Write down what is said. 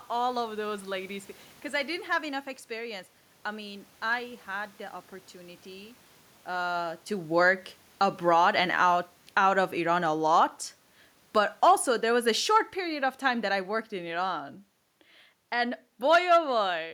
all of those ladies, because I didn't have enough experience. I mean, I had the opportunity uh, to work abroad and out out of Iran a lot, but also there was a short period of time that I worked in Iran, and boy oh boy,